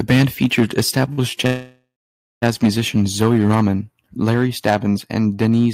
band features established jazz musicians Zoe Rahman, Larry Stabbins and Denys